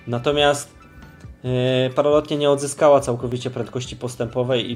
Natomiast e, paralotnie nie odzyskała całkowicie prędkości postępowej i